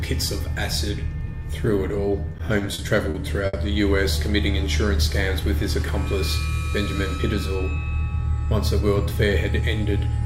pits of acid. Through it all, Holmes travelled throughout the US committing insurance scams with his accomplice, Benjamin Pitezel, once the World Fair had ended,